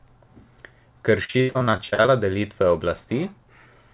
Kršitev načela delitve oblasti?